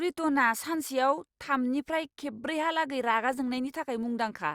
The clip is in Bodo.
ब्रिटनआ सानसेयाव थामनिफ्राय ब्रैखेबहालागै रागा जोंनायनि थाखाय मुंदांखा!